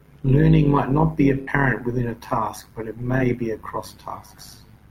Learning might not be apparent within a task but it may be across tasks.